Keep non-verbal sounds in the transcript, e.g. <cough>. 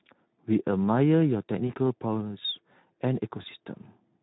<noise> we admire your technical prowess and ecosystem